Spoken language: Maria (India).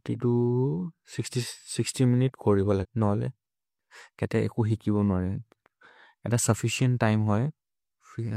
मिनुते करिबो नोले कते एकु हिकिबोबो नोले, कते सुफ्फिचिएन्त् तिमे होये